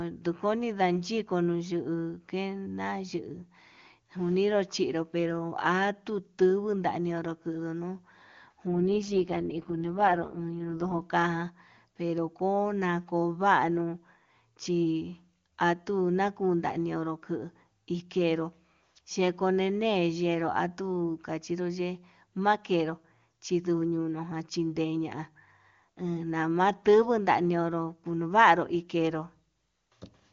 onkoni ndakuna yuu kenan yuu, nunino chinru pero atun nduguu ñaniuru kuu nuu njuni yikani ñuvanru ndudoka pero kona kuvanuu, chi atuna kunda niuru kuu ikero xheko nine yee atuu kachinró yee majkeru chinu nuyuu jan ndeña enma'a nduguu ndaniuru unda nuguu kedani.